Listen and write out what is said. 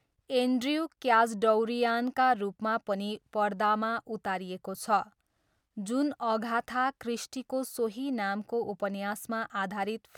Andrew क्याचडौरियानका रूपमा पनि पर्दामा उतारिएको छ, जुन अगाथा क्रिस्टीको सोही नामको उपन्यासमा आधारित